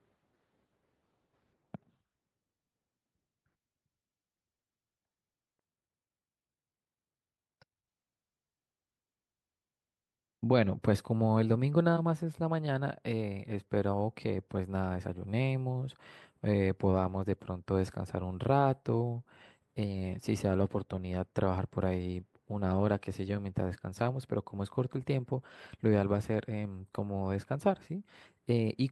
Bueno, pues como el domingo nada más es la mañana, eh, espero que pues nada, desayunemos, eh, podamos de pronto descansar un rato, eh, si se da la oportunidad trabajar por ahí una hora, qué sé yo, mientras descansamos, pero como es corto el tiempo, lo ideal va a ser em, como descansar, ¿sí? Eh, y